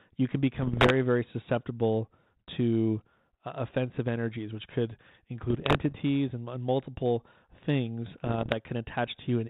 you can become very, very susceptible to uh, offensive energies, which could include entities and, and multiple things uh, that can attach to you and